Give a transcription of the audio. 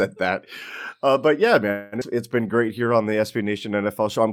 said that. Uh, but yeah, man, it's been great here on the SB Nation NFL show. I'm